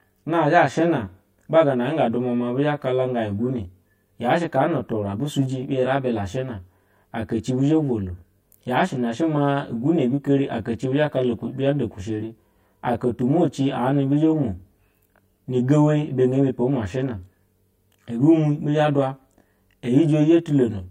na zhi a ashina ba gana aga dumua mh bi zhe ba kala iz gana yasɦ ica nu tuna ebusuji be eri a bila ashina aka ci bu zhe boho yahse ine she ma igene ebi hari aka cibu zha nda husere, ake tu mo ci ana bi zhe mo ni hewe ibe nge mapi omo ashina vabumre biza atwa bi duna bi tue bi zhe lilomo